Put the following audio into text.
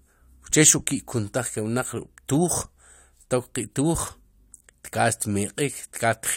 xuq ki'kuntaj ke wnaq ruk'tuuj tok qe tuuj tkaal xtmeq'iik tkaal